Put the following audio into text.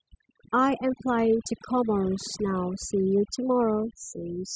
I am flying to Comoros now see you tomorrow see you